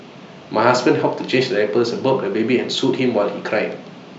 my husband helped to change diapers burp the baby and soothe him what he cried